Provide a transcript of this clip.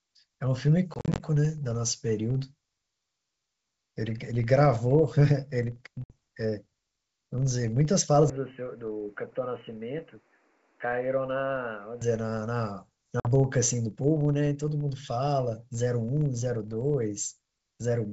É um filme icônico, né, do nosso período. Ele, ele gravou, ele, vamos dizer, muitas falas do, seu, do Capitão Nascimento caíram na, vamos dizer, na, na, na boca, assim, do povo, né? E todo mundo fala, zero zero um zero dois zero